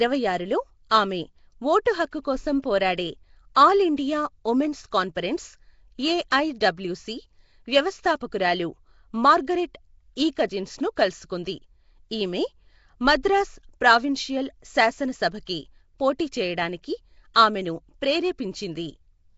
ఇరవై ఆరులోఆమె, ఓటు హక్కు కోసం పోరాడే, all India women's conference, A I W C, వ్యవస్థాపకురాలు మార్గరెట్ ఈ కజిన్స్ను కలుసుకుంది, ఈమె, మద్రాస్ ప్రావిన్షియల్ శాసన సభకి పోటీ చేయడానికి ఆమెను ప్రేరేపించింది.